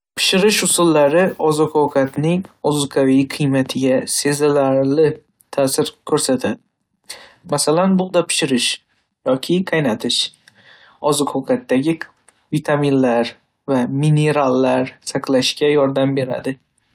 Pishirish usullari oziq-ovqatning ozuqaviy qiymatiga sezilarli ta'sir ko'rsatadi. Masalan, bug'da pishirish yoki qaynatish, oziq-ovqatdagi vitaminlar va minerallarni saqlashga yordam beradi.